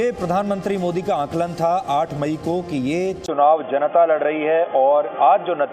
प्रधानमंत्री मोदी का आकलन था 8 मई को कि ये चुनाव जनता लड़ रही है और आज जो